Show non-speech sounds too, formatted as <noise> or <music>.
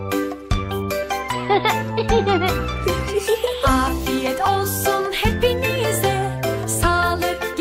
<laughs> Afiyet olsun